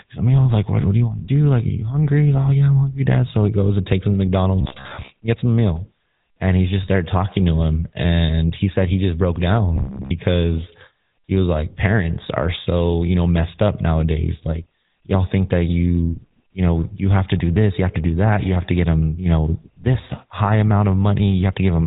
like, Mio, like, what, what do you want to do? Like, are you hungry? oh, yeah, I'm hungry, dad. So he goes and takes him to McDonald's, gets him a meal. And he's just there talking to him. And he said he just broke down because he was like, parents are so, you know, messed up nowadays. Like, y'all think that you you know you have to do this you have to do that you have to get them you know this high amount of money you have to give them